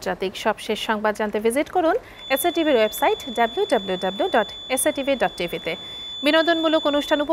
আন্তর্জাতিক সবশেষ সংবাদ জানতে ভিজিট করুন এসএটিভির website W W W dot SATV dot টিভিতে বিনোদনমূলক অনুষ্ঠান